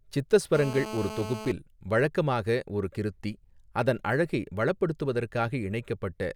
சித்தஸ்வரங்கள் ஒரு தொகுப்பில், வழக்கமாக ஒரு கிருத்தி, அதன் அழகை வளப்படுத்துவதற்காக இணைக்கப்பட்ட